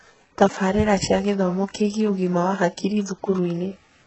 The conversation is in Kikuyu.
Tabarĩra cia gĩthomo kĩgie ũgima wa hakiri thukuru-inĩ